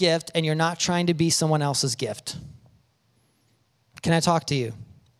gift and you're not trying to be someone else's gift. Can I talk to you?